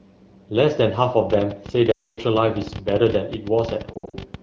less than half of them say their social life is better than it was at home